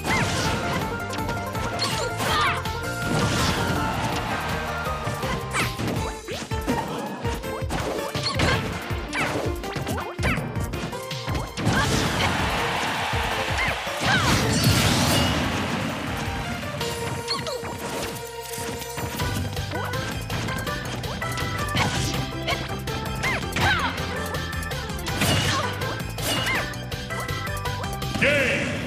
Game.